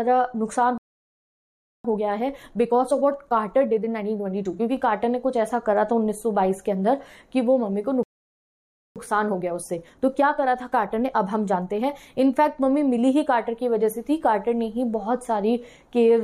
ज़्यादा नुकसान हो गया है because of what Carter did in nineteen क्योंकि कार्टर ने कुछ ऐसा करा था उन्नीस के अंदर कि वो मम्मी को नुकसान हो गया उससे तो क्या करा था कार्टर ने अब हम जानते हैं इनफैक्ट मम्मी मिली ही कार्टर की वजह से थी कार्टर ने ही बहुत सारी केव्स